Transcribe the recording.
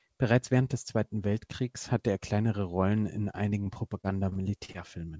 Bereits während des Zweiten Weltkriegs hatte er kleinere Rollen in einigen Propaganda-Militärfilmen.